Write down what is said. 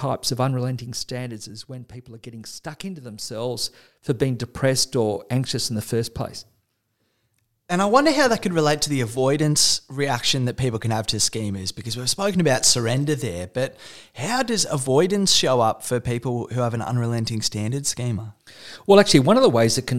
types of unrelenting standards is when people are getting stuck into themselves for being depressed or anxious in the first place. And I wonder how that could relate to the avoidance reaction that people can have to schemas, because we've spoken about surrender there, but how does avoidance show up for people who have an unrelenting standard schema? Well, actually, one of the ways it can